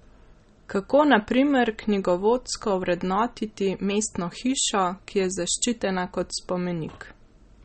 Kako, na primer, knjigovodsko ovrednotiti mestno hišo, ki je zaščitena kot spomenik?